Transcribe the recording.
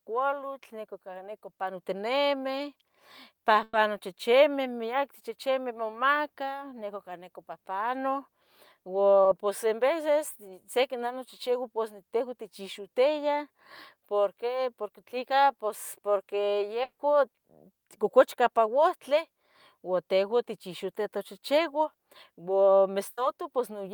tecualotl, neco, neco panoteneme. pahpano chichimeh, miaque chichime momacah. neco, neco pahpano ua pos en veces se. nah nachihchiua pos tehuan tichixiutiyah. ¿porque?, porque tlica pos porque. yehua cocuchca ipa uhtli ua tehuan. tichoxitia tochichiuan, uan mistotu. pos